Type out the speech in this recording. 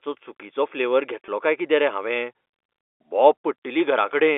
चुकिचो फ्लेवर घेतलो काय कितें रे हावें? बोब पडटली घराकडेन.